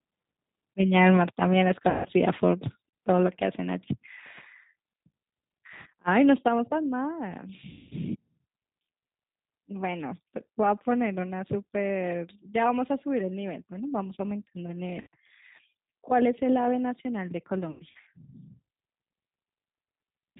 Viña del Mar también es conocida por todo lo que hacen allí. Ay, no estamos tan mal. Bueno, te- voy a poner una súper... Ya vamos a subir el nivel. Bueno, vamos aumentando el nivel. ¿Cuál es el ave nacional de Colombia?